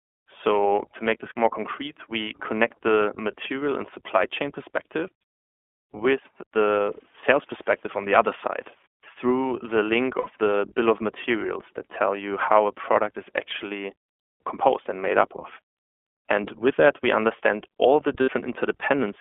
So, to make this more concrete, we connect the material and supply chain perspective with the sales perspective on the other side through the link of the bill of materials that tell you how a product is actually composed and made up of. And with that, we understand all the different interdependencies